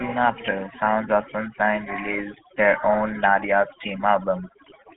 Soon after, Sounds of Sunshine released their own "Nadia's Theme" album.